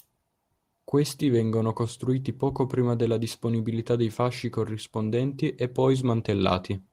Questi vengono costruiti poco prima della disponibilità dei fasci corrispondenti e poi smantellati.